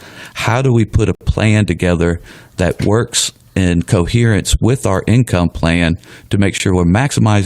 How do we put a plan together that works in coherence with our income plan to make sure we're maximizing